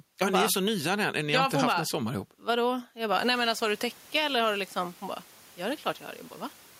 Ja, ni bara, är så nya, ni, ni ja, har inte haft bara, en sommar ihop. Vadå? Jag bara, nej men alltså har du täcke eller har du liksom, hon bara, ja det är klart jag har. Jag bara, va?